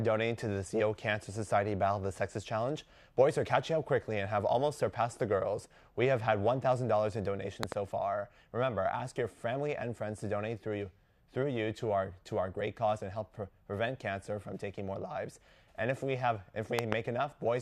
donating to the CO Cancer Society Battle of the Sexes Challenge? Boys are catching up quickly and have almost surpassed the girls. We have had $1,000 in donations so far. Remember, ask your family and friends to donate through you through you to our to our great cause and help pre prevent cancer from taking more lives. And if we have, if we make enough, boys